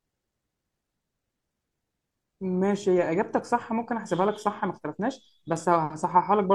ماشي هي اجابتك صح ممكن احسبها لك صح ما اختلفناش بس هصححها لك